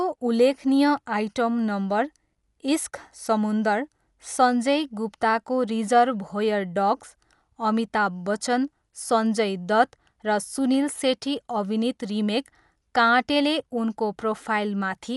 उल्लेखनीय item number 'Ishq Samundar', Sanjay गुप्ताको 'reservoir dogs', Amitabh Bachchan, Sanjay Dutt, र सुनिल सेट्टी अभिनीत रिमेक 'काटें'ले उनको प्रोफाइल माथि